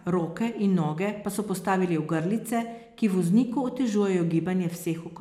roke in noge pa so postavili ogrlice, ki vozniku otežujejo gibanje vseh